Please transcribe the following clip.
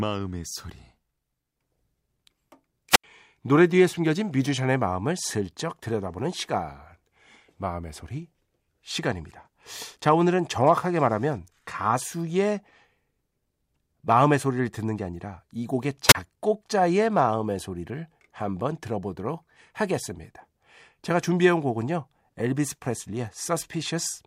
마음의 소리 노래 뒤에 숨겨진 뮤지션의 마음을 슬쩍 들여다보는 시간 마음의 소리 시간입니다. 자 오늘은 정확하게 말하면 가수의 마음의 소리를 듣는 게 아니라 이 곡의 작곡자의 마음의 소리를 한번 들어보도록 하겠습니다. 제가 준비해온 곡은요. 엘비스 프레슬리의 Suspicious